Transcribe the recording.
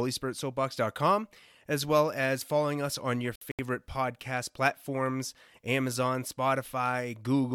holyspiritsoapbox.com, as well as following us on your favorite podcast platforms Amazon, Spotify, Google,